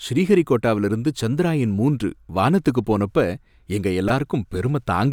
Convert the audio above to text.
ஸ்ரீஹரிகோட்டாவுல இருந்து சந்திரயான் மூன்று வானத்துக்கு போனப்ப எங்க எல்லாருக்கும் பெருமை தாங்கல.